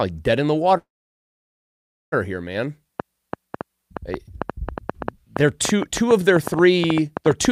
dead in the water here, man. They're two two of their three, their two best wingers,